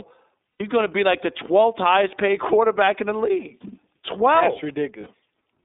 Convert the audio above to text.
he's going to be like the 12th highest paid quarterback in the league. 12. That's ridiculous.